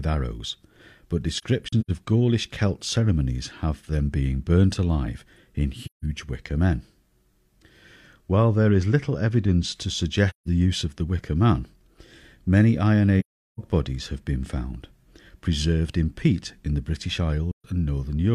arrows, but descriptions of Gaulish Celt ceremonies have them being burnt alive in huge wicker men. While there is little evidence to suggest the use of the wicker man, many Iron Age bog bodies have been found, preserved in peat in the British Isles and Northern